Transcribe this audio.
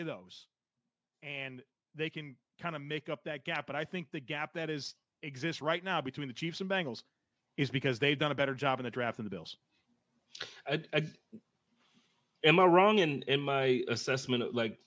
of those and they can kind of make up that gap. But I think the gap that is exists right now between the Chiefs and Bengals is because they've done a better job in the draft than the Bills. I, I, am I wrong in in my assessment of like